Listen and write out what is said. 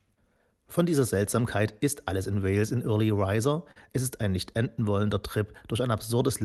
Von dieser Seltsamkeit ist alles in Wales in Early Riser. Es ist ein nicht enden wollender Trip durch ein absurdes